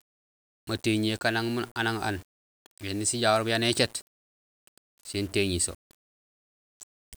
matéñiyé kanang miin aan, éni sijahoor yanuur écéét, sin téñi so.